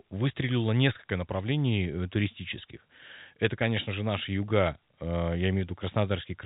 выстрелило несколько направлений э, туристических. Это, конечно же, наши юга, э, я имею в виду Краснодарский край